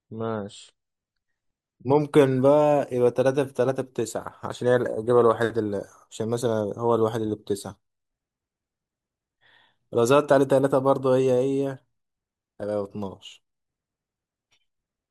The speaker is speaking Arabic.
ماشي ممكن بقى يبقى تلاتة في تلاتة بتسعة عشان هي الإجابة الوحيدة اللي عشان مثلا هو الوحيد اللي بتسعة لو زودت عليه تلاتة برضه هي هي هيبقى اتناشر